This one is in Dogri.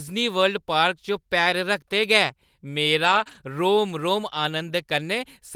डिज़्नीवर्ल्ड पार्क च पैर रखदे गै मेरा रोम-रोम आनंद कन्नै